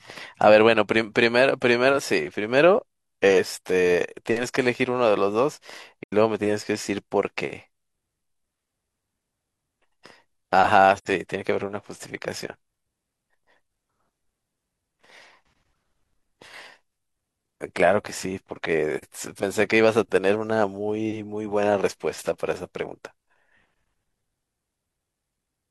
A ver, bueno, prim- primero, primero, sí, primero, este, tienes que elegir uno de los dos y luego me tienes que decir por qué. Ajá, sí, tiene que haber una justificación. Eh, Claro que sí, porque s- pensé que ibas a tener una muy, muy buena respuesta para esa pregunta.